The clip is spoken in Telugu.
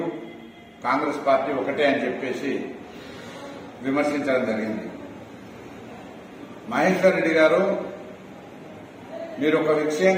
కాంగ్రెస్ పార్టీ ఒకటే అని చెప్పేసి విమర్శించడం జరిగింది మహేశ్వర్ రెడ్డి గారు మీరు ఒక విషయం